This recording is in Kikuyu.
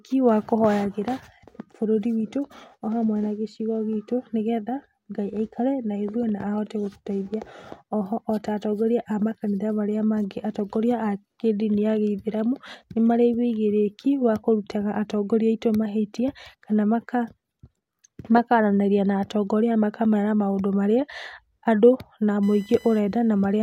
wakũhoyagĩra bũrũri witũ o hamwe na gĩcigo gitũ nĩgetha Ngai aikare naithwĩ na ahote gũtũteithia. Oho, o ta atongoria a kanitha iria ingĩ, atongoria a ndini ya gĩithĩramu nĩ marĩ ũigĩrĩrĩki wa kũrutaga atongoria aitũ mahĩtia kana makaranĩria na atongoria makamera maũndũ marĩa andũ na mũingĩ ũrenda na marĩa